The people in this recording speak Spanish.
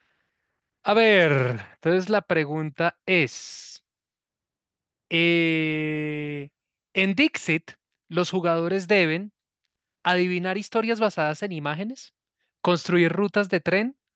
a ver, entonces la pregunta es... Eh, en Dixit, los jugadores deben adivinar historias basadas en imágenes, construir rutas de tren